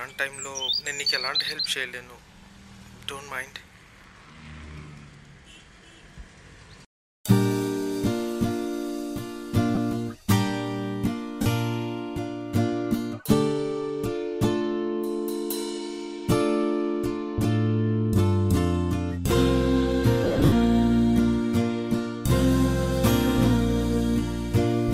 ఇలాంటి టైంలో నేను నీకు ఎలాంటి హెల్ప్ చేయలేను డోంట్ మైండ్